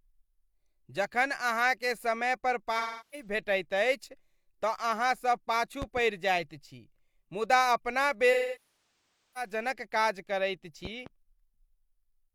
जखन अहाँकेँ समय पर पाइ भेटैत अछि तँ अहाँसब पाछू पड़ि जाइत छी मुदा अपना बेरमे लज्जाजनक काज करैत छी।